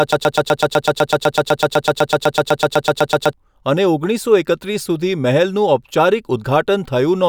અને ઓગણીસો એકત્રીસ સુધી મહેલનું ઔપચારિક ઉદ્ઘાટન થયું ન